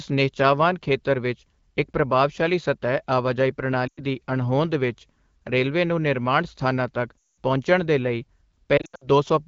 ਇਸ ਨਿਹਚਾਵਾਨ ਖੇਤਰ ਵਿੱਚ ਇੱਕ ਪ੍ਰਭਾਵਸ਼ਾਲੀ ਸਤਹ ਆਵਾਜਾਈ ਪ੍ਰਣਾਲੀ ਦੀ ਅਣਹੋਂਦ ਵਿੱਚ, ਰੇਲਵੇ ਨੂੰ ਨਿਰਮਾਣ ਸਥਾਨਾਂ ਤੱਕ ਪਹੁੰਚਣ ਦੇ ਲਈ ਪਹਿਲਾਂ ਦੋ ਸੌ